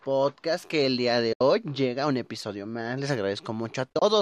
podcast que el día de hoy llega a un episodio más. Les agradezco mucho a todos